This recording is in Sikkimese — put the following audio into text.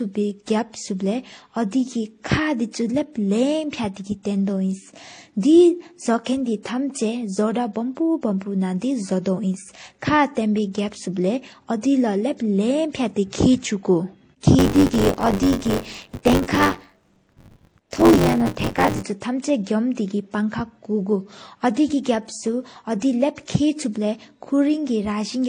ཨོ་དི་གི་ཁག་དི་ཆུ་ལབ་ལམ་ཕྱ་ཏེ་གི་ཐེན་ཏེོ་ཨིན། དེ་ཟོ་ཀཱན་དི་ཐམ་ཅ་ཟོ་དྲ་བཱམ་པོ་བཱམ་པོ་ན། ཟོ་ད། ཨིན་། ཁག་ཐེན་དི་མེ་ཡོ་ཆུབ་ལེ། ཨོ་དི་ལོ་ལབ་ལྷམ་ཕྱ་ཏེ་གི་ཀི་ཆུ་ཁུ། ཀི་དེ་གི་ཨོ་དི་ཐང་ཀ་ཐོ་མེ་ཡོ་ག་ན་ཡན་ཐ་ཀ། དི་ཆུ་ ཐམ་ཅ་ཀོམ་དེ་གི་ཐམ་ཅ། པང་ཀ་ཀོ་གུ་ཨོ་དི་གི་གབ་ཟུ་ཨོ་དི་ལབ། ཀི་སུབ་ལེ་སྐུ་རིན་གི་རང་ཟེན་གི་ཁེག